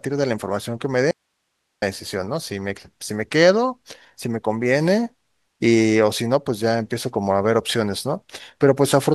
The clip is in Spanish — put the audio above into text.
partir de la información que me den, decisión, ¿no? Si me, si me quedo, si me conviene y o si no, pues ya empiezo como a ver opciones, ¿no? Pero pues